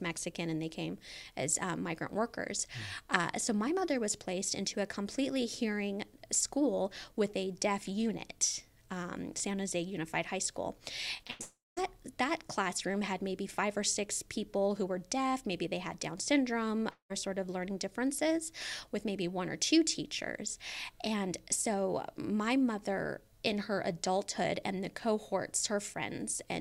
Mexican and they came as um, migrant workers. Hmm. Uh, so my mother was placed into a completely hearing school with a deaf unit um, San Jose Unified High School. And that that classroom had maybe five or six people who were deaf, maybe they had Down syndrome, sort of learning differences, with maybe one or two teachers. And so my mother in her adulthood and the cohorts, her friends and